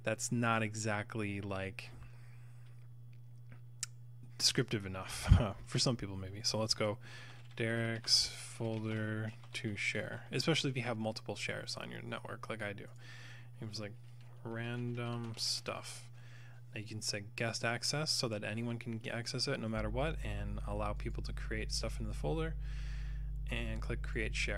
that's not exactly like descriptive enough for some people maybe. So let's go Derek's folder to share, especially if you have multiple shares on your network like I do. It was like random stuff you can set guest access so that anyone can access it no matter what and allow people to create stuff in the folder and click create share.